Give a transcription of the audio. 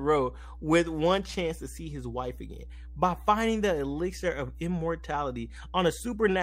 row with one chance to see his wife again by finding the elixir of immortality on a supernatural